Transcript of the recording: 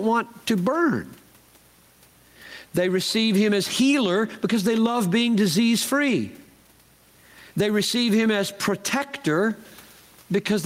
want to burn. They receive him as healer because they love being disease free. They receive him as protector because